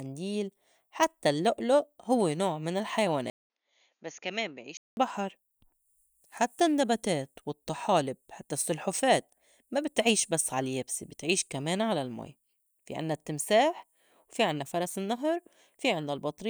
القنديل، حتّى اللّؤلؤ هوّ نوع من الحيوانات بس كمان بي عيش بالبحر، حتّى النّباتات والطّحالب، حتّى السلحفاة ما بتعيش بس عاليابسة بتعيش كمان على المي، وفي عِنّا التمساح، وفي عِنّا فرس النّهر، وفي عِنّا البطريق